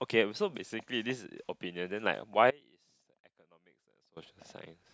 okay ah so basically this is opinion then like why social science